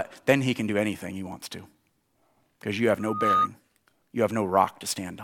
what? Then he can do anything he wants to because you have no bearing, you have no rock to stand